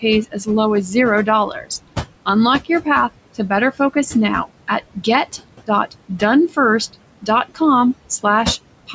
as low as $0. Unlock your path to better focus now at Get www.donefirst.com slash